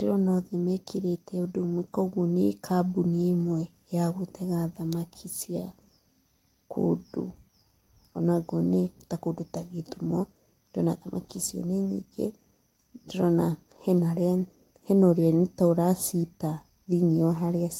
ndĩrona othe mekĩrĩte ũndũ ũmwe koguo ĩno nĩ kambũni ya gũtega thamaki cia kũndũ. O nakuo nĩ kũndũ ta Gĩthũmo, ndĩrona thamaki icio nĩ nyĩngĩ, ndĩrona hena ũrĩa nĩta aracita thĩinĩ wa harĩa